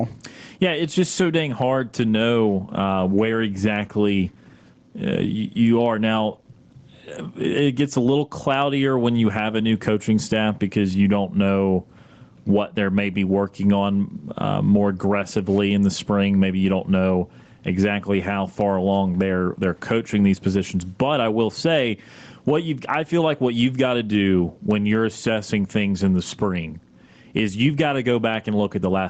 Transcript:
Yeah, it's just so dang hard to know uh, where exactly uh, you are now it gets a little cloudier when you have a new coaching staff because you don't know what they're maybe working on uh, more aggressively in the spring. Maybe you don't know exactly how far along they're they're coaching these positions. But I will say, what you I feel like what you've got to do when you're assessing things in the spring is you've got to go back and look at the last